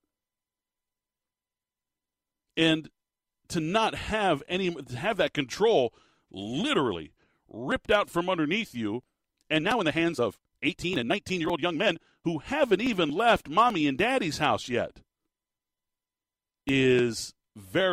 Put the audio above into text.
And to not have any to have that control literally ripped out from underneath you and now in the hands of 18 and 19 year old young men who haven't even left mommy and daddy's house yet is very,